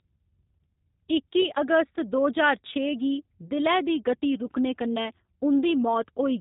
इक्की अगस्त दो ज्हार छे गी दिलै दी गति रुकने कन्नै उं'दी मौत होई